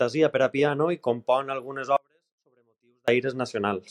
Fantasia per a piano i compon algunes d'aires nacionals.